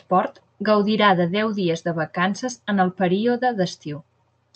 Transport gaudirà de deu dies de vacances en el període d'estiu.